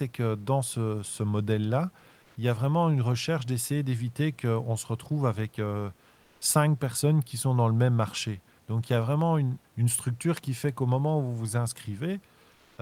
que dans ce, modèle-là, il y a vraiment une recherche d'essayer d'éviter qu'on se retrouve avec cinq personnes qui sont dans le même marché. Donc, il y a vraiment une, structure qui fait qu'au moment où vous vous inscrivez,